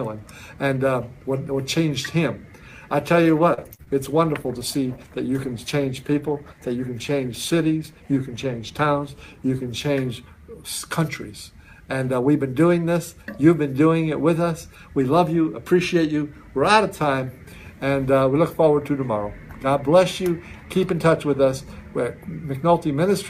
island, and uh, what, what changed him. I tell you what, it's wonderful to see that you can change people, that you can change cities, you can change towns, you can change countries and uh, we've been doing this. You've been doing it with us. We love you, appreciate you. We're out of time, and uh, we look forward to tomorrow. God bless you. Keep in touch with us. at McNultyMinistries.com